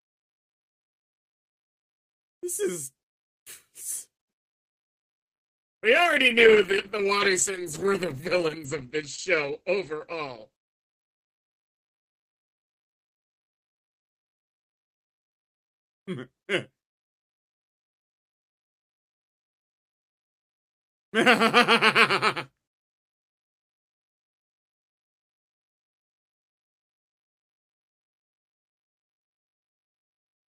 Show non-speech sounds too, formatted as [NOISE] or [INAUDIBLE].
This is. We already knew that the Watersons were the villains of this show overall. [LAUGHS]